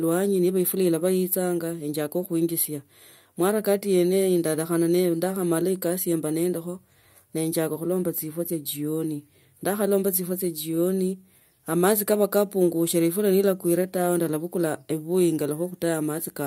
alwanyi ifula ilava niyitsanga enjake okhuinjisia mwarakati yeneyo ndalakha nee ndakhamala ekasi yemba nendikho nenjaka okhulomba etsifwa tsya jioni. ndakhalomba tsifwa tsya jinni amatsi kava nikapungushire ifula niikhava niyikwile taw. navukula evuvuyi engalushe endeye amatsi